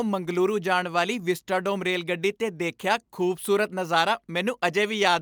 ਮੰਗਲੁਰੂ ਜਾਣ ਵਾਲੀ ਵਿਸਟਾਡੋਮ ਰੇਲਗੱਡੀ 'ਤੇ ਦੇਖਿਆ ਖ਼ੂਬਸੂਰਤ ਨਜ਼ਾਰਾ ਮੈਨੂੰ ਅਜੇ ਵੀ ਯਾਦ